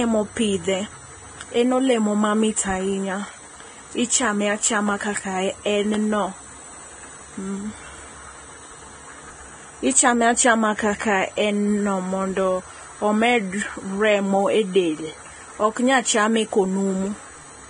emopidhe en olemo mamit ahinya ichame achama kaka en no . Ichame achama kaka en no mondo omed remo e del ok nyal chame konumu.